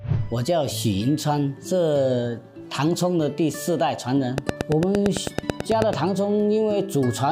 我叫许银川，是糖葱的第四代传人。我们家的糖葱因为祖传